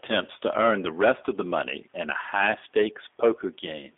attempts to earn the rest of the money in a high-stakes poker game.